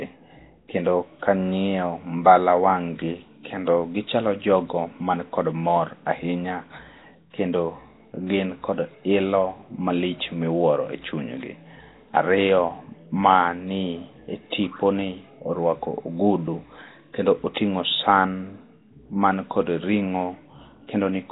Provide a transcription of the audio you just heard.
Kendo kang'iyo mbala wang' gi, kendo gichalo jogo man kod mor ahinya. Kendo gin kod ilo malich miwuoro e chunygi. Ariyo, mani e tipo ni orwako ogudu kendo oting'o san man kod ring'o, kendo nikod